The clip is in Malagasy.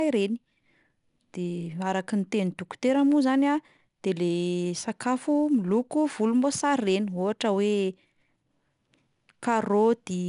ireny, de araka ny tenin'ny dokotera moa zany a, de le sakafo miloko volomboasary ireny, ohatra hoe karaoty,